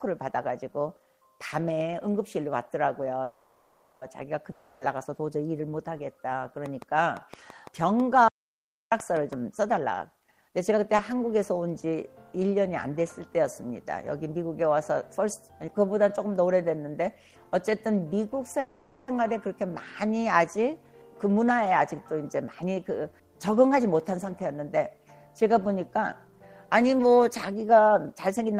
받아가지고 밤에 응급실로 왔더라고요. 자기가 그 나가서 도저히 일을 못하겠다. 그러니까 병가 허락서를 좀 써달라. 근데 제가 그때 한국에서 온 지 1년이 안 됐을 때였습니다. 여기 미국에 와서 퍼스트 그거보다 조금 더 오래됐는데 어쨌든 미국 생활에 그렇게 많이 아직 그 문화에 아직도 이제 많이 그 적응하지 못한 상태였는데 제가 보니까 아니 뭐 자기가 잘생긴